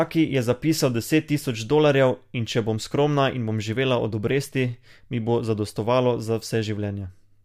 Vsaki je zapisal deset tisoč dolarjev, in če bom skromna in bom živela od obresti, mi bo zadostovalo za vse življenje.